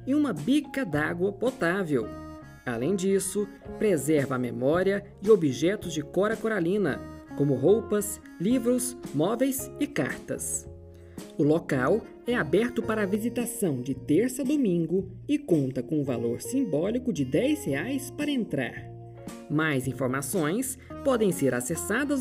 e uma bica d'água potável. Além disso, preserva a memória e objetos de Cora Coralina, como roupas, livros, móveis e cartas. O local é aberto para visitação de terça a domingo e conta com um valor simbólico de R$ 10 para entrar. Mais informações podem ser acessadas